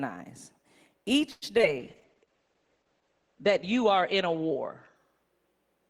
recognize each day that you are in a war